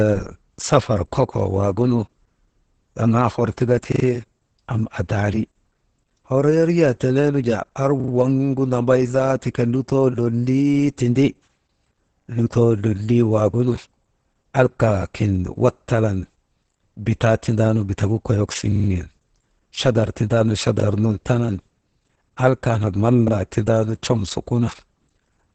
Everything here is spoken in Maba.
hee safar kokoo nu aŋaa hor tika ti, am adaari, hororiyaa tinen jaa ar waŋgu nambay zaata ke, lutoo lolii tindi, lutoo lolii waagunu alka kin wattalan, bitaa tindaanu bitak gu koyok siŋen chadar tindaanu chadar nun tanan alkaanak mallaa tindaanu com su kuna